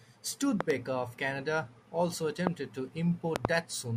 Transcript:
Studebaker of Canada also attempted to import Datsun